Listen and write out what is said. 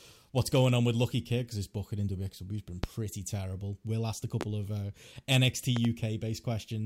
what's going on with Lucky Kid because his booking in WXW has been pretty terrible. Will asked a couple of uh, NXT UK based questions